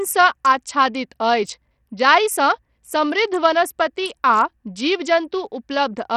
वनसँ आच्छादित अछि, जाहिसँ समृद्ध वनस्पति आ जीव जन्तु उपलब्ध